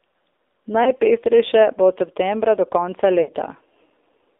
Najpestrejše bo od septembra do konca leta.